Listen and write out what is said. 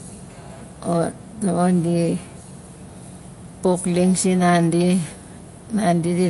o tamon di pukling sinandi nandi dina